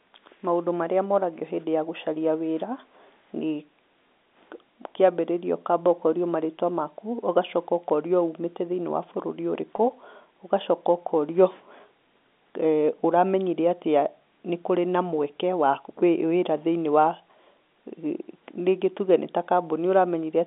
Maũndũ marĩa maũragio hĩndĩ ya gũcaria wĩra nĩ, kĩambĩrĩria ũkaamba ũkaũrio marĩtwa maku, ũgacoka ũkaũrio ũmĩte thĩinĩ wa bũrũri ũrĩku, ũgacoka ũkaũrĩo ũramenyire atĩa nĩ kũrĩ na mweke wa wĩra thĩinĩ wa, rĩngĩ tuuge nĩ ta kambuni, ũramenyire